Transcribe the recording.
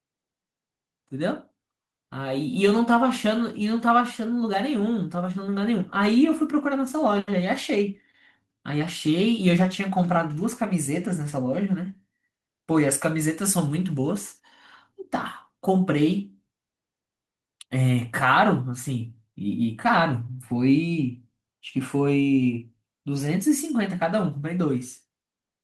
entendeu? Aí, e eu não tava achando, e não tava achando em lugar nenhum, não tava achando em lugar nenhum. Aí eu fui procurar nessa loja e achei. Aí achei, e eu já tinha comprado duas camisetas nessa loja, né? Pô, e as camisetas são muito boas. E tá, comprei. É caro, assim, e, e caro. Foi. Acho que foi 250 cada um, comprei dois.